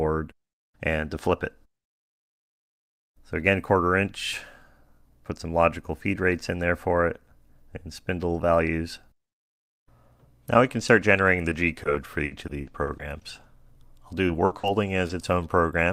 board and to flip it. So again, quarter inch, put some logical feed rates in there for it and spindle values. Now we can start generating the G-code for each of these programs. I'll do work holding as its own program,